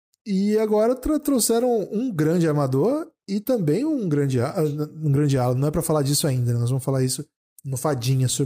E agora trouxeram um grande armador e também um grande, um grande ala. Não é para falar disso ainda, né? nós vamos falar isso no Fadinha sobre